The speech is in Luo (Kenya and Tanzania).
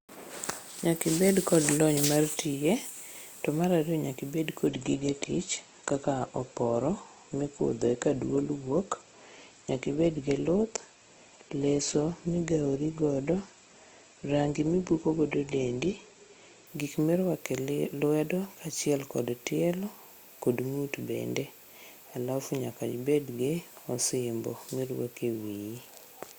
Nyaka ibed kod lony mar tiye. To mar ariyo nyaka ibed kod gige tich kaka oporo mikudho eka duol wuok, nyaka ibed gi luth, leso migawori godo, range mibuko godo dendi, gik miruako elwedo kaachiel kod tielo kod ng'ut bende alafu nyaka ibed kod osimbo miruako ewiyi.